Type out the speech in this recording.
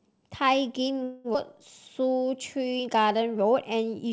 Tai Gin Road Soo Chow Garden Road and